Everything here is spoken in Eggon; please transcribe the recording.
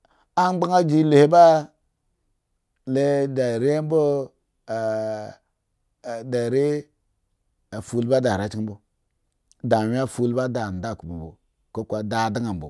agbanji io heba de are mbo a fa ulbi du are chan mbo anwye fa ulbide adan mbo koko andakubu mbo